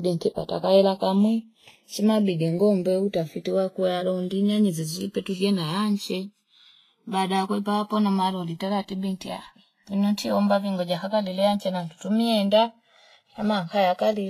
kabidinti patakaila kamui. Chima bigi ngombe, utafitiwa kuwa ya rondinya, njizisipe tujie na yanche. Bada kuipa hapona maro literati binti ahuli. Inunti yomba vingoja kakali le yanche na tutumie enda. Ama kaya kakali